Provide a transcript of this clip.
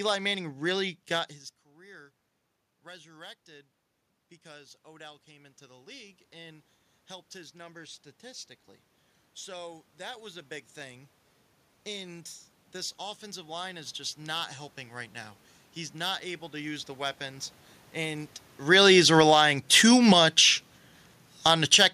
Eli Manning really got his career resurrected because Odell came into the league and helped his numbers statistically. So that was a big thing. And this offensive line is just not helping right now. He's not able to use the weapons and really is relying too much on the